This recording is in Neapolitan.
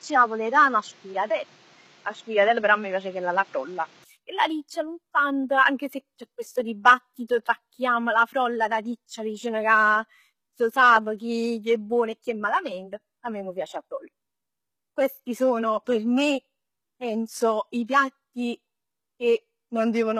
napoletano, 'a sfugliatell. 'A sfugliatell però a me m' piace chellallà frolla, chella riccia nun tanto, anche se c'è questo dibattito tra chi ama la frolla, la riccia. Diceno ca s' sap chi è buon e chi è malament, a me m' piace 'a frolla. Questi sono per me penso i piatti che non devono